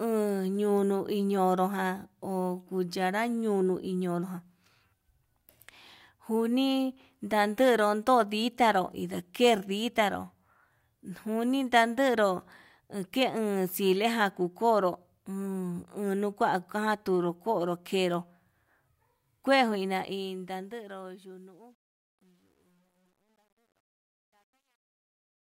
o'on indiño inñonró ho jan cuchanra niño iin ñonró njuni ndakenro nuu nditanró ker ditanro njuni ndakenró unke xileján kukonró uun unu kua kaja unokonró kenró kue njuina indandu, indandero yunuu yunuu ndandero taka ya'a